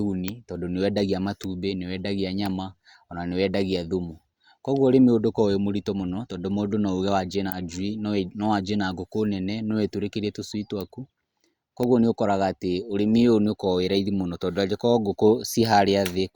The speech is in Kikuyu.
kĩguni tondũ nĩ wendagia matumbĩ, nĩ wendagia nyama, o na nĩ wendagia thumu. Kwoguo ũrĩmi ũyũ ndũkoragwo wĩ mũritũ mũno, tondũ mũndũ no uuge wambie na njui, no wanjie na ngũkũ nene, no wĩtũrĩkĩrie tũcui twaku. Kwoguo nĩ ũkoraga atĩ ũrĩmi ũyũ nĩ ũkoragwo wĩ raithi mũno tondũ angĩkorwo ngũkũ ciĩ harĩa thĩ